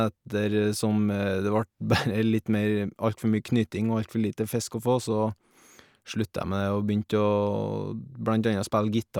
ettersom det vart bare litt mer alt for mye knyting og alt for lite fisk å få, så slutta jeg med det og begynte å blant anna spille gitar.